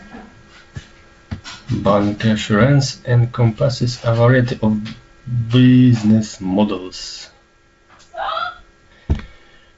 Bancassurance encompasses a variety of business models.